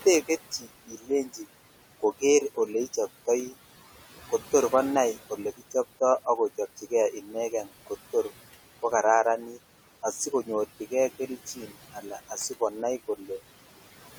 iteiketyi ilechi koker oleichobtoi kotor konai kole kichobtoi ak kochobchi kei inekenkotor kokararanit asikonyorchikei kelyin ala asikonai kole